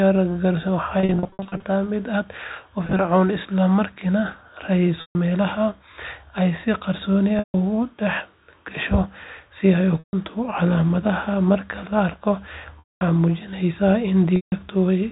diyaar garoobaysa waxay noqotaa mid aad u firfircoon isla markaana raadisa meelaha ay si qarsoodi ugu dhex gasho si ay u ukunto. Calaamadahan marka la arko, waxay muujinayaan in digaagtu ku dhowdahay inay bilaabato ukunta.